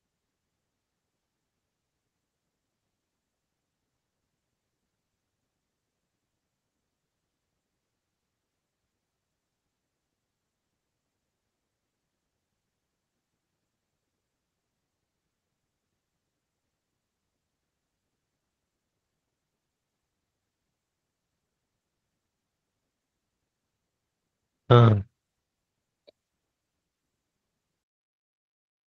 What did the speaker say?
Ah,